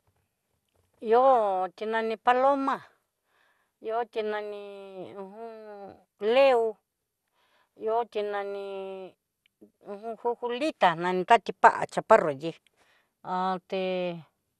ihó ti nani paloma, ihó ti nani uj leú, ihó ti nani uj jujulita nani ta ti pá chaparro ji